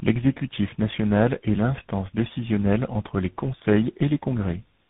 L’Exécutif national est l’instance décisionnelle entre les conseils et les congrès.